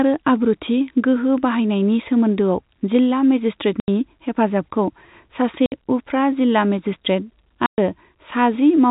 आरो आब्रुथि गोहो बाहायनायनि सोमोन्दोआव जिल्ला मेजिसट्रेटनि हेफाजाबखौ सासे उफ्रा जिला मेजिसट्रेट आरो सा जि